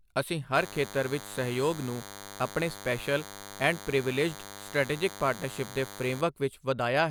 ਅਸੀਂ ਹਰ ਖੇਤਰ ਵਿੱਚ ਸਹਿਯੋਗ ਨੂੰ ਆਪਣੇ special and privileged strategic partnership ਦੇ ਫਰੇਮਵਰਕ ਵਿੱਚ ਵਧਾਇਆ